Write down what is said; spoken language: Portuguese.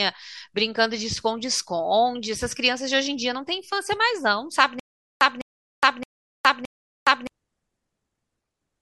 brincando de esconde-esconde. Essas crianças de hoje em dia não têm infância mais, não, não sabe nem